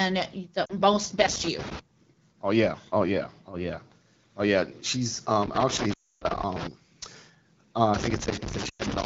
the most best you. Oh yeah! Oh yeah! Oh yeah! Oh yeah! She's um, actually a um, uh, I think it's safe to say she had